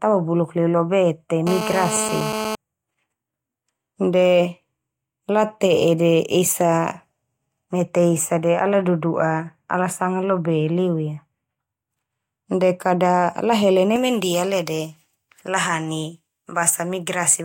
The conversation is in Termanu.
ta bubuluk leu lo be te migrasi. De late'e de esa mete esa de ala dudu'a ala sanga lo be leu ia. De kada lahele neme ndia leo de, lahani basa migrasi